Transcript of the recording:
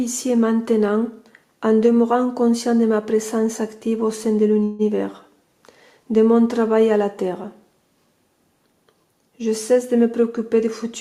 ici et maintenant en demeurant conscient de ma présence active au sein de l'univers, de mon travail à la Terre. Je cesse de me préoccuper du futur